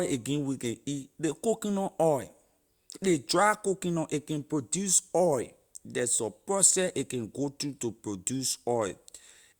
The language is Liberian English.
again we can eat ley coconut oil ley dry coconut a can produce oil the sor process a can go through to produce oil